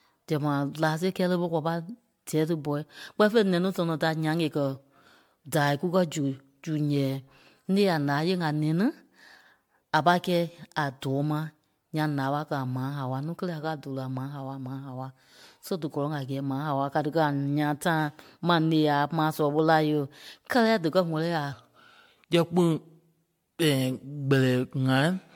diyɛɛ maa láa sia kɛɛ le ɓé kwa pai dɛɛ dípɔ kpɛ́ni fêi nɛni tɔnɔ da nyaŋ e kɛ́ daa kukɛ zu, zu nyɛɛi née a láa yèŋ a nɛni a pai kɛi a tɔɔ ma. Nyaŋ láa waa kɛ a Ma. Hawa, nuu kelee a ká dóli a Ma. Hawa, Ma. Hawa. So dí gɔlɔŋ a gɛɛ Ma. Hawa ka tí kɛ́ nyaa timeee maŋ née a maa sɔlɔ ɓô la yo. Kɛ́lɛ díkɛ wɛ̀li a yɛ̂ɛ kpîŋ Kpɛlɛɛ ŋai